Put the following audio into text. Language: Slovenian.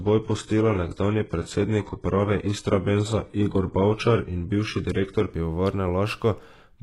seboj pustila nekdanji predsednik uprave Istrabenza Igor Bavčar in bivši direktor Pivovarne Laško